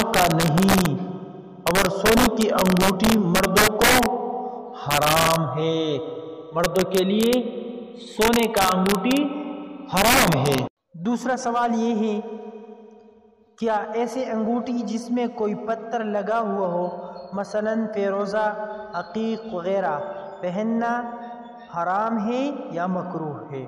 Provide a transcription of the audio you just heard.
का नहीं और सोने की अंगूठी मर्दों को हराम है मर्दों के लिए सोने का अंगूठी हराम है दूसरा सवाल ये है क्या ऐसे अंगूठी जिसमें कोई पत्थर लगा हुआ हो मसलन फेरोज़ा अकीक वगैरह पहनना हराम है या मकरू है